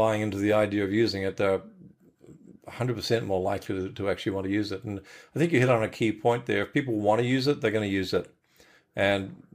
buying into the idea of using it. They're 100% more likely to, to actually want to use it. And I think you hit on a key point there. If people want to use it, they're going to use it. And